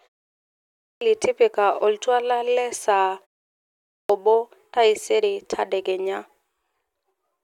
tipika oltuala le saa oobo taisere tadekenya